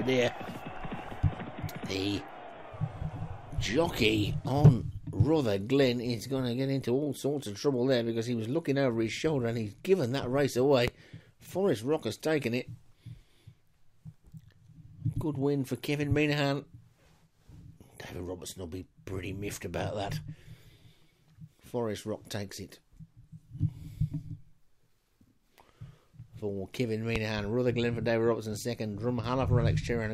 dear the jockey on Rutherglen is going to get into all sorts of trouble there because he was looking over his shoulder and he's given that race away. Forest Rock has taken it. Good win for Kevin Minahan. David Robertson will be pretty miffed about that. Forest Rock takes it. for Kevin Renahan, Rutherglen for David Robertson second, Drum for Alex Cherry and